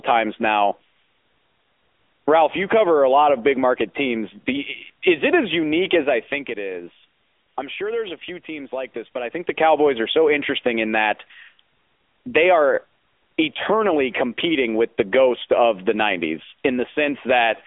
times now Ralph, you cover a lot of big market teams. You, is it as unique as I think it is? I'm sure there's a few teams like this, but I think the Cowboys are so interesting in that they are eternally competing with the ghost of the 90s in the sense that